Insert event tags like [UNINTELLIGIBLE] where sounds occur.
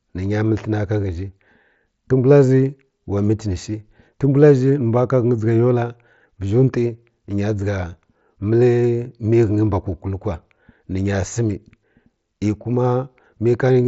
Nə nya məl həna ka ghə nəi təmbula ba ira meeting shi təmbala za nə mbw ka ghə nyi dʒiga yola vəzhi ntwi nə ghə dʒiga məl miya ghə nyi mbw kukul kwa nə nya səmi iy kuma mə [UNINTELLIGIBLE] ghə nyi